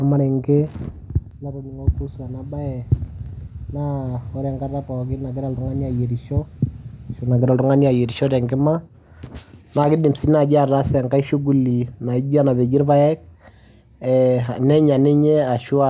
ormareng'e latoning'o kuhusu ena baye naa ore enkata pookin nagira oltung'ani ayierisho ashu nagira oltung'ani ayierisho te nkima, naake iidim sii naaji ataasa enkae shughuli naijo enapeji irpaek ee nenya ninye ashu